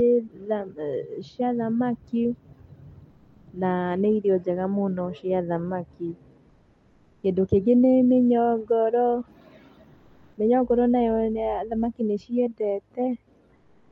cia thamaki, na nĩ irio njega mũno cia thamaki. Kĩndũ kĩngĩ nĩ mĩnyongoro, mĩnyongoro nayo thamaki nĩ ciendete.